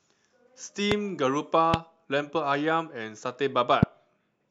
steamed garoupa Lemper Ayam and Satay Babat